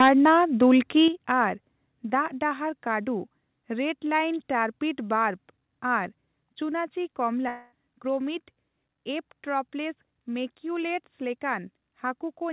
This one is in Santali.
ᱡᱷᱟᱨᱱᱟ, ᱫᱩᱞᱠᱤ ᱟᱨ ᱫᱟᱜ ᱰᱟᱦᱟᱨ ᱠᱟᱰᱩ, ᱨᱮᱰ ᱞᱟᱭᱤᱱ ᱴᱟᱨᱯᱤᱰᱚ ᱵᱟᱨᱵ ᱟᱨ ᱪᱩᱛᱟᱪᱤ ᱠᱚᱢᱞᱟ ᱠᱨᱚᱢᱤᱰᱼ ᱮᱴᱨᱚᱯᱞᱥ ᱢᱮᱠᱭᱩᱞᱮᱴᱚᱥ ᱞᱮᱠᱟᱱ ᱦᱟᱹᱠᱩ ᱠᱚ